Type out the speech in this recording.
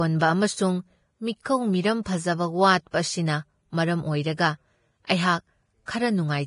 ꯈꯣꯟꯕ ꯑꯃꯁꯨꯡ ꯃꯤꯀꯧ ꯃꯤꯔꯝ ꯐꯖꯕ ꯋꯥꯠꯄ ꯑꯁꯤꯅ ꯃꯔꯝ ꯑꯣꯏꯔꯒ ꯑꯩꯍꯥꯛ ꯈꯔ ꯅꯨꯡꯉꯥꯏꯖꯗꯦ꯫